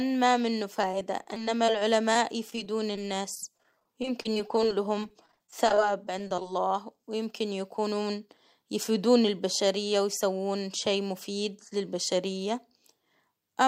ما منه فايدة، إنما العلماء يفيدون الناس، يمكن يكون لهم ثواب عند الله، ويمكن يكونون يفيدون البشرية، ويسوون شي مفيد للبشرية،